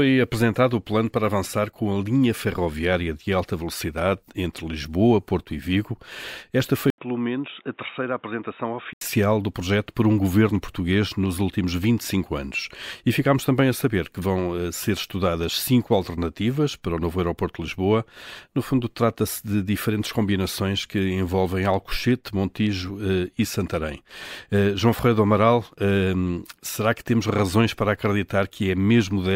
apresentado o plano para avançar com a linha ferroviária de alta velocidade entre Lisboa, Porto e Vigo. Esta foi, pelo menos, a terceira apresentação oficial do projeto por um governo português nos últimos 25 anos. E ficámos também a saber que vão eh, ser estudadas cinco alternativas para o novo aeroporto de Lisboa. No fundo, trata-se de diferentes combinações que envolvem Alcochete, Montijo eh, e Santarém. Eh, João Ferreira do Amaral, será que temos razões para acreditar que é mesmo mesmo